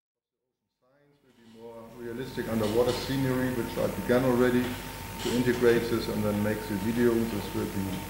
of the ocean science will be more realistic underwater scenery, which I began already to integrate this and then make the video. This will be